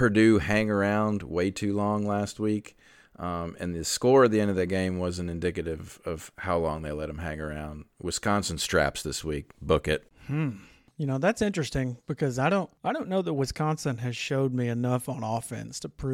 Purdue hang around way too long last week. Um, and the score at the end of the game wasn't indicative of how long they let them hang around. Wisconsin straps this week. Book it. Hmm. You know that's interesting because I don't I don't know that Wisconsin has showed me enough on offense to prove